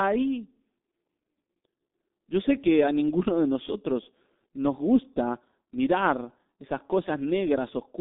ahí. Yo sé que a ninguno de nosotros nos gusta mirar esas cosas negras,